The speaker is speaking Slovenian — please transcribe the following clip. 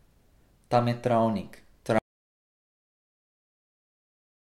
Tam je travnik,